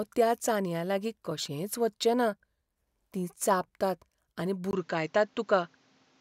त्या चानयांलागीं कशेंच वच्चेंना. तीं चाबतात आनी बुरकायतात तुका.